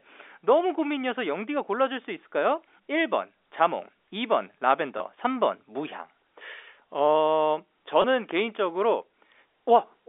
너무 고민이어서 영디가 골라줄 수 있을까요? 1번 자몽, 2번 라벤더, 3번 무향. 어, 저는 개인적으로 와